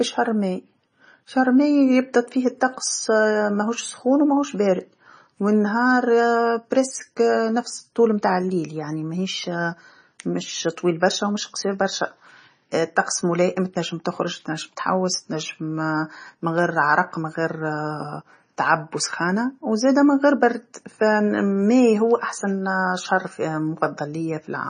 شهر ماي، شهر ماي يبدا فيه الطقس ماهوش سخون وماهوش بارد، والنهار تقريبا نفس الطول تاع الليل يعني، ماهيش مش طويل برشا ومش قصير برشا، طقس ملائم تنجم تخرج تنجم تحوس تنجم من غير عرق من غير تعب وسخانه، وزيد من غير برد، فم- ماي هو أحسن شهر م- مفضل ليا في العام.